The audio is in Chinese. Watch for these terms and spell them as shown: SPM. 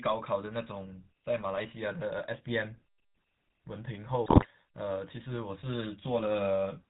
高考的那种，在马来西亚的 SPM 文凭后，呃，其实我是做了，